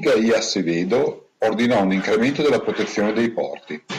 y Acevedo ordinò un incremento della protezione dei porti.